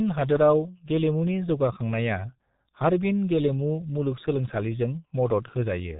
हादोराव गेलेमुनि जौगाखांनाया हार्बिन गेलेमु मुलुंसोलोंसालिजों मदद होजायो।